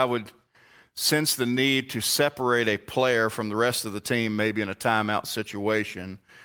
would sense the need to separate a player from the rest of the team, maybe in a timeout situation,